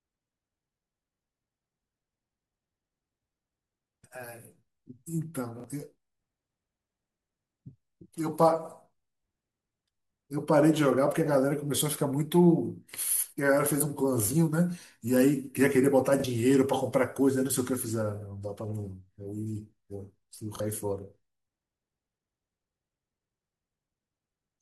Então, eu, eu, pa- Eu parei de jogar porque a galera começou a ficar muito. A galera fez um clãzinho, né? E aí já queria botar dinheiro para comprar coisa, não sei o que eu fiz. Ah, não dá para não. Eu, eu, eu caí fora.